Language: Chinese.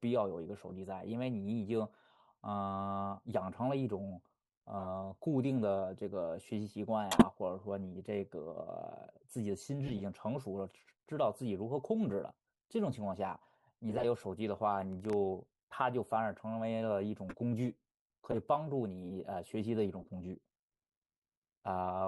必要有一个手机在，因为你已经，呃，养成了一种呃固定的这个学习习惯呀，或者说你这个自己的心智已经成熟了，知知道自己如何控制了。这种情况下，你再有手机的话，你就它就反而成为了一种工具，可以帮助你呃学习的一种工具。啊、